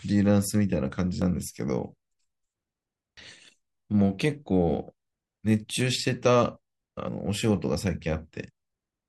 リーランスみたいな感じなんですけど、もう結構熱中してたあのお仕事が最近あって、